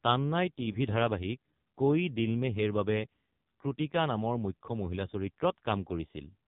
Tannai TV. ধাৰাবাহিক কোই দিল মে হেৰ বাবে ক্ৰূতিকা নামৰ মুখ্য মহিলা চৰিত্ৰত কাম কৰিছিল।